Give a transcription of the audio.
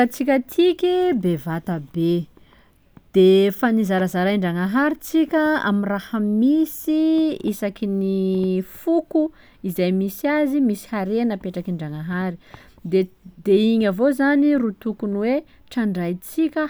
tiky bevata be, de efa nizarazarain-dRagnahary tsika amy raha misy isaky ny foko, izay misy azy misy haregna apetraky Ndragnahary; de- de igny avao zany ro tokony hoe trandrahitsika,